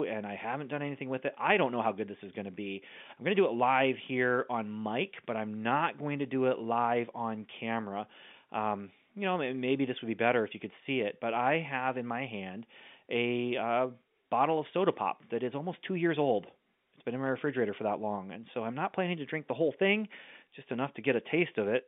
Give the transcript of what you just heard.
and I haven't done anything with it. I don't know how good this is going to be. I'm going to do it live here on mic, but I'm not going to do it live on camera um, you know, maybe this would be better if you could see it, but I have in my hand a uh, bottle of soda pop that is almost two years old. It's been in my refrigerator for that long. And so I'm not planning to drink the whole thing, just enough to get a taste of it.